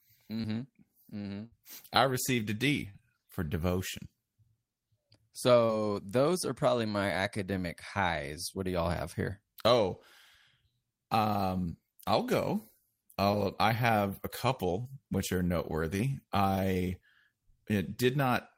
Mm-hmm. Mm-hmm. I received a D for devotion. So those are probably my academic highs. What do y'all have here? Oh, um, I'll go. I'll. I have a couple which are noteworthy. I it did not